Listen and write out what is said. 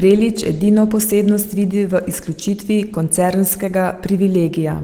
Prelič edino posebnost vidi v izključitvi koncernskega privilegija.